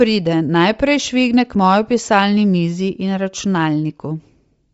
pride, najprej švigne k moji pisalni mizi in računalniku.